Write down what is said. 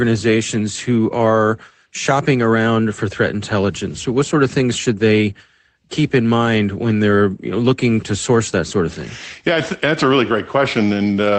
organizations who are shopping around for threat intelligence? What sort of things should they keep in mind when they're you know, looking to source that sort of thing? Yeah, that's a really great question, and uh,